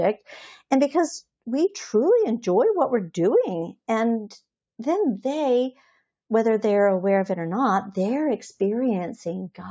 And because we truly enjoy what we're doing. And then they, whether they're aware of it or not, they're experiencing